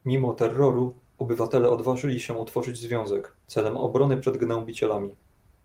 "Mimo terroru, obywatele odważyli się utworzyć związek, celem obrony przed gnębicielami."